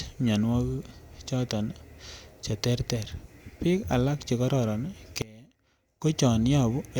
mianwogik choton Che terter bik alak Che kororon keyee ko yon yobu